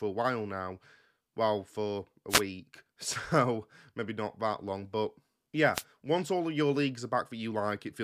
a while now. Well, for a week. So maybe not that long, but yeah, once all of your leagues are back that you like, it